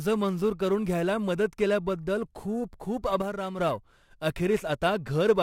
मंजूर करून घ्यायला मदत केल्याबद्दल खूप खूप आभार रामराव. अखेरीस आता घर